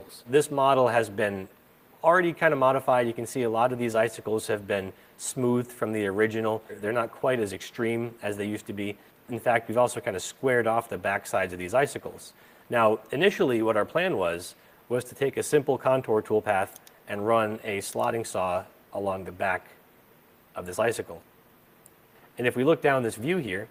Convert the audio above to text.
This model has been already kind of modified. You can see a lot of these icicles have been smoothed from the original. They're not quite as extreme as they used to be. In fact, we've also kind of squared off the back sides of these icicles. Now, initially what our plan was, was to take a simple contour toolpath and run a slotting saw along the back of this icicle. And if we look down this view here,